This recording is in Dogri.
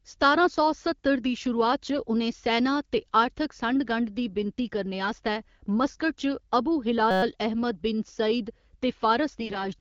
सतारां सौ सत्तर दी शुरुआत च उ'नें सैना ते आर्थक संढ गंढ दी विनती करने आस्तै मस्कट च Abu Hilal Ahmad bin Said ते फारस दी